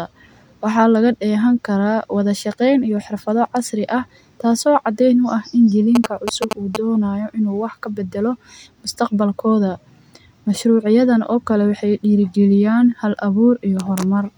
waxaa laga dheehan karaa wada shaqeyn iyo xirfado casri ah taas oo cadeyn u ah in jaliinka cusub uu doonayo in uu wax ka badalo mustaqbalkooda. Mashruuc yadan oo kale waxeey dhhira galiyaan hal abuur iyo horumar.